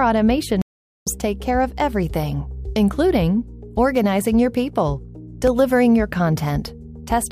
automation take care of everything, including organizing your people, delivering your content, testing